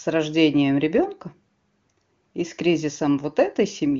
рождением ребенка и с кризисом вот этой семьи,